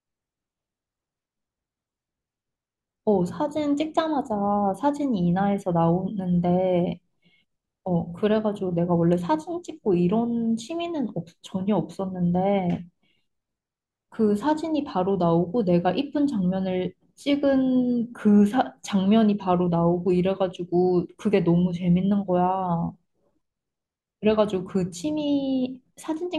어, 사진 찍자마자 사진이 인화해서 나오는데, 어, 그래가지고 내가 원래 사진 찍고 이런 취미는 없- 전혀 없었는데, 그 사진이 바로 나오고 내가 이쁜 장면을 찍은 그 사- 장면이 바로 나오고 이래가지고 그게 너무 재밌는 거야. 그래가지고 그 취미, 사진